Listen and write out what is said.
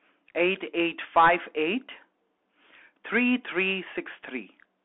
eight eight five eight three three six three